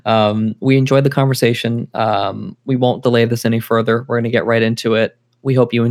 Um, we enjoyed the conversation. Um, we won't delay this any further. We're going to get right into it. We hope you